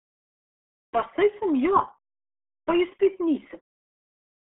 Pa saj sem jo, pa je spet nisem.